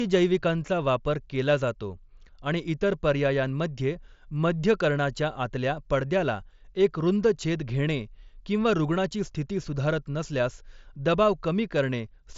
प्रतिजैविकांचा वापर केला जातो आणि इतर पर्यायांमध्ये मध्यकर्णाच्या आतल्या पडद्याला एक रुंद छेद घेणे किंवा रुग्णाची स्थिती सुधारत नसल्यास दबाव कमी करणे